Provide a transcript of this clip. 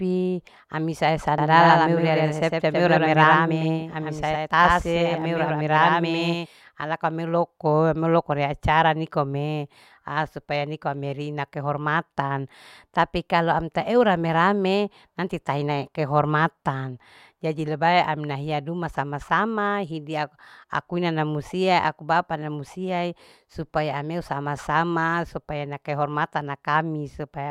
pi ami saisandala miu ria resepsi amiu rame. rame mi sae tase. ameu rame. rame alaka miu loko. miloki rea acara nikome ah supaya niko amerina kehormatan tapi kalau amita eu rame. rame nanti taine kehormatan jadi lebae aminahia duma sama. samai hidia akune nanamusia aku bapa namusiae supaya ameu sama. sama supaya na kehormatan na kami supaya